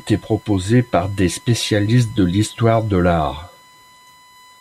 été proposés par des spécialistes de l'histoire de l'art.